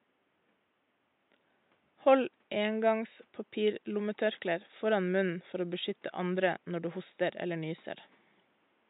Hold engangs papirlommetørklær foran munnen for å beskytte andre når du hoster eller nyser.